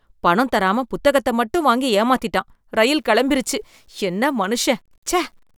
பணம் தராம புத்தகத்த மட்டும் வாங்கி ஏமாத்திட்டான், ரயில் கெளம்பிருச்சு, என்ன மனுஷன். சே!